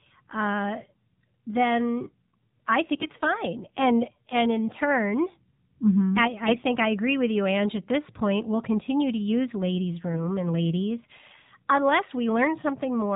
uh, then I think it's fine. And and in turn, mm-hmm. I, I think I agree with you, Ange. At this point, we'll continue to use ladies' room and ladies unless we learn something